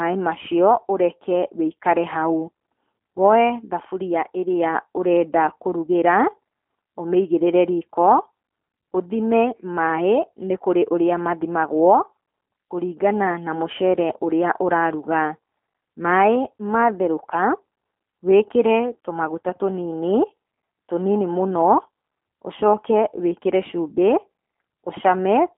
maĩ macio ũreke ũikare hau. Woe thaburia ĩrĩa ũrenda kũrugĩra, ũmĩigĩrĩre riko, ũthime maĩ, nĩ kũrĩ ũrĩa mathimagwo kũringana na mũcere ũrĩa ũraruga. Maĩ matherũka, wĩkĩre tũmaguta tũnini, tũnini mũno, ũcoke wĩkĩre cumbĩ, ũcame